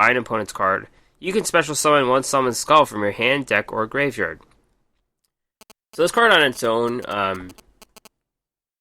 by an opponent's card, you can special summon one summoned skull from your hand, deck, or graveyard. So this card on its own, um,